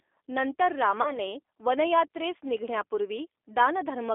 नंतर रामाने वनयात्रेस निघण्यापूर्वी दानधर्म